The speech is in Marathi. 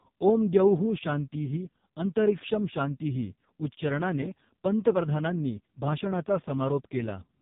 ओम्द्यौःशान्तिः, अन्तरिक्षंशान्तिः उच्चरणाने पंतप्रधानांनी भाषणाचा समारोप केला.